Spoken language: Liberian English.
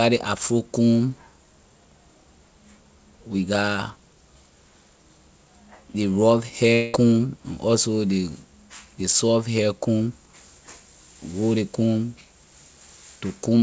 get ley afro comb we got ley rough hair comb and also ley soft hair comb we hold ley comb to comb